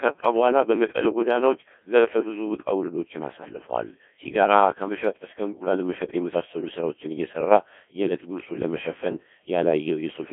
ካጣ በኋላ በመቀለ ጎዳናዎች ዘርፈ ብዙ ውጣ ውረዶችን አሳልፏል። ሲጋራ ከመሸጥ እስከ እንቁላል መሸጥ የመሳሰሉ ስራዎችን እየሰራ የዕለት ጉርሱን ለመሸፈን ያላየው የሰው